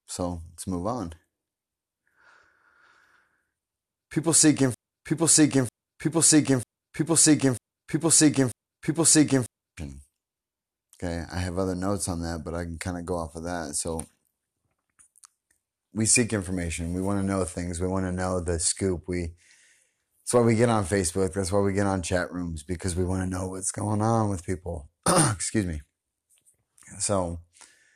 So let's move on. People seek expression. Okay, I have other notes on that, but I can kind of go off of that. So we seek information. We want to know things. We want to know the scoop. We that's why we get on Facebook. That's why we get on chat rooms because we want to know what's going on with people. Excuse me. So